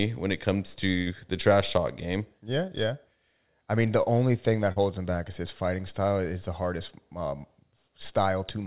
when it comes to the trash talk game. Yeah, yeah. I mean, the only thing that holds him back is his fighting style. Is the hardest um, style to